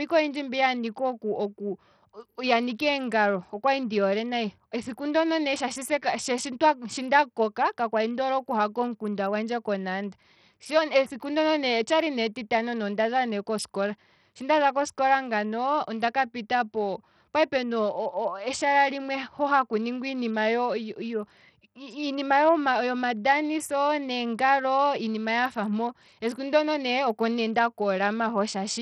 ike oyindji mbi yanika eengalo okwali ndiyi hole nayi, esiku ndono ne shaashi se shi ndakoka ka kwali ndoole okuha komukunda gwandje konaanda, esiku ndono otshali ne etitano. ondaza kosikola, shi ndaza kosikola ngano ondaka pita ne, opwali puna eshala limwe hu haku ningwa iinima yo- yo- yo iinima yomandaaniso neengalo, iinima yafampo, esiku ndono nee oko ne ndaka olama hono shaashi